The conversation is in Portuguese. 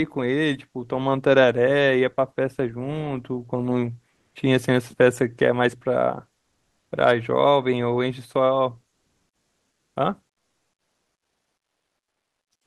com ele, tipo, tomando tereré, ia pra festa junto, quando tinha, assim, essa festa que é mais pra, pra jovem, ou a gente só, hã?